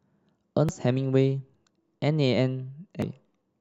Ernest Hemingway N A N and